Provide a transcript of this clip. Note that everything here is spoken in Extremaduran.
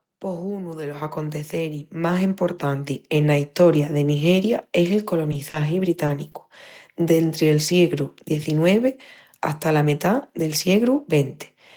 Pos unu delos aconteceris más emportantis ena Estoria de Nigeria es el colonizagi británicu, dentri'l siegru XIX hata la metá del siegru XX.